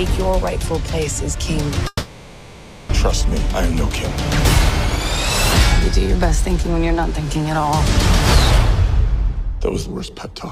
your rightful place as king. Trust me, I am no king. You do your best thinking when you're not thinking at all. That was the worst pep talk